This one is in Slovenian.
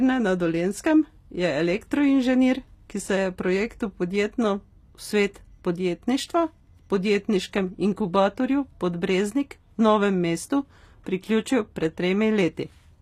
na Dolenjskem je elektroinženir, ki se je projektu Podjetno v svet podjetništva v Podjetniškem inkubatorju Podbreznik v Novem mestu priključil pred tremi leti.